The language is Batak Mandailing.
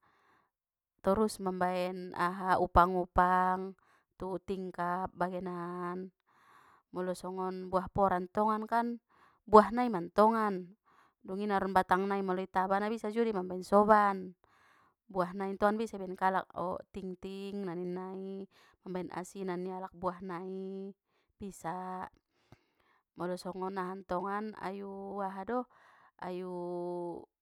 torus mambaen aha upang upang tu tingkap bagenan molol songon buah pora ntongan buah nai mantongan dungi naron batang nai molo itaba nabisa juo dei mambaen soban buah nai ntongan bisa ibaen kalak o tingting na ninna i mambaen asinan ni alak buah nai bisa molo songon aha ntongan ayu aha do ayu.